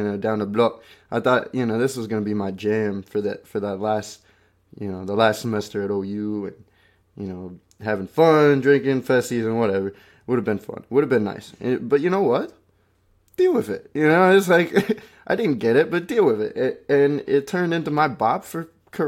know, down the block. I thought, you know, this was going to be my jam for that, for that last, you know, the last semester at OU and, you know, having fun, drinking, fest season, whatever. Would have been fun. Would have been nice. It, but you know what? deal with it. You know, it's like I didn't get it, but deal with it. it. And it turned into my bop for